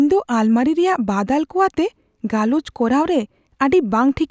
ᱤᱧ ᱫᱚ ᱟᱞᱢᱟᱨᱤ ᱨᱮᱭᱟᱜ ᱵᱟᱫᱟᱞ ᱠᱚ ᱟᱛᱮ ᱜᱟᱞᱚᱪ ᱠᱚᱨᱟᱣ ᱨᱮ ᱟᱹᱰᱤ ᱵᱟᱝ